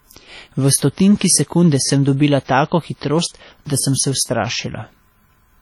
V stotinki sekunde sem dobila tako hitrost, da sem se ustrašila.